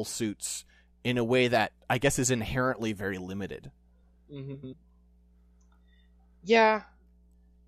suits in a way that I guess is inherently very limited. Mhm. Yeah.